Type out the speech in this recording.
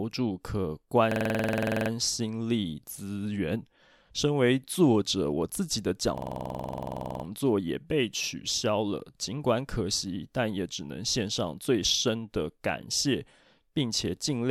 注可观心力资源。身为作者，我自己的讲座也被取消了。尽管可惜，但也只能献上最深的感谢，并且尽